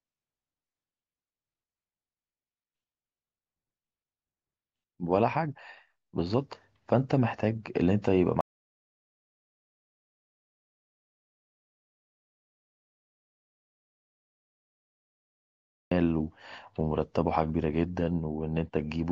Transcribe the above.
ولا حاجه بالظبط فانت محتاج ان انت يبقى المجال و- ومرتبه حاجه كبيره جدا وان انت تجيبه